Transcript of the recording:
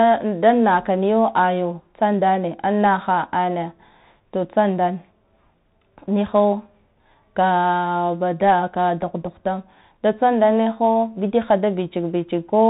ɗan nako niyo ayo tsandane an naha ane, to tsandan niho ka badah ka duh duh tam, to da tsandan niho bidigha da bicik biciko